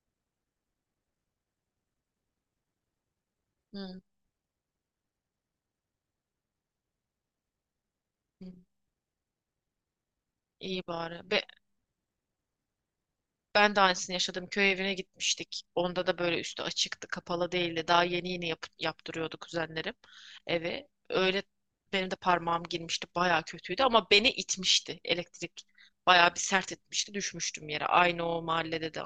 Hı. Hı. İyi bari. Be Ben de aynısını yaşadım. Köy evine gitmiştik. Onda da böyle üstü açıktı, kapalı değildi. Daha yeni yeni yap yaptırıyordu kuzenlerim eve. Öyle benim de parmağım girmişti. Baya kötüydü ama beni itmişti elektrik. Baya bir sert etmişti. Düşmüştüm yere. Aynı o mahallede de